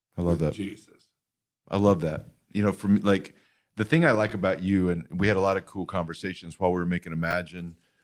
I love that Jesus. I love that. You know, for me, like the thing I like about you, and we had a lot of cool conversations while we were making Imagine,